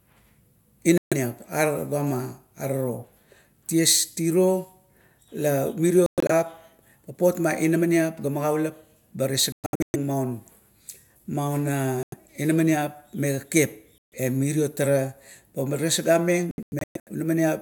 inamaniap. Are tugama are ro, la mirio lap papot ma inamaniap ga magaulap ba tesagameng maun, maun iap inamaniap mre kekep, eam irio tara, ba tesagameng